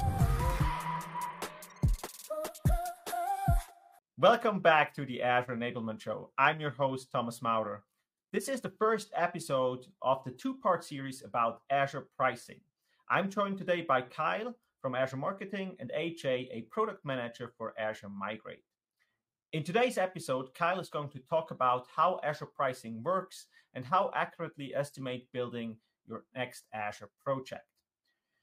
Welcome back to the Azure Enablement Show. I'm your host, Thomas Maurer. This is the first episode of the two-part series about Azure pricing. I'm joined today by Kyle from Azure Marketing and AJ, a product manager for Azure Migrate. In today's episode, Kyle is going to talk about how Azure pricing works and how accurately estimate building your next Azure project.